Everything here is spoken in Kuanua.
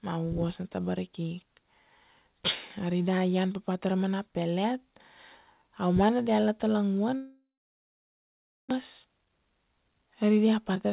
ma a vuvuas na tabarikik, ari da ian papa ta ra mana pelet, a u mana dia la talanguan vuvuas, ari dia par ta